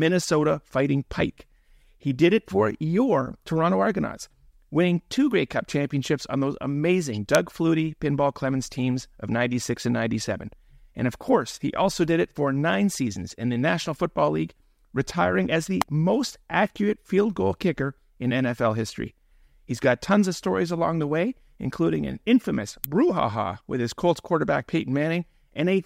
Minnesota Fighting Pike. He did it for your Toronto Argonauts, winning two Grey Cup championships on those amazing Doug Flutie Pinball Clemons teams of 96 and 97. And of course, he also did it for nine seasons in the National Football League, retiring as the most accurate field goal kicker in NFL history. He's got tons of stories along the way, including an infamous brouhaha with his Colts quarterback Peyton Manning and a